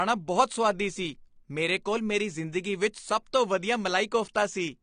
ਬਹੁਤ ਸੁਆਦੀ ਸੀ। ਮੇਰੇ ਕੋਲ ਮੇਰੀ ਜ਼ਿੰਦਗੀ ਵਿੱਚ ਸਭ ਤੋਂ ਵਧੀਆ ਮਲਾਈ ਕੋਫ਼ਤਾ ਸੀ।